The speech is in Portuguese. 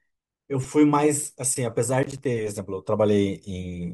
Eu fui mais, assim, apesar de ter, por exemplo, eu trabalhei em